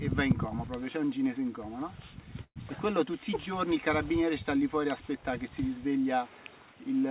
e va in coma proprio, c'è un cinese in coma. No? E quello tutti i giorni il carabiniere sta lì fuori a aspettare che si risveglia il,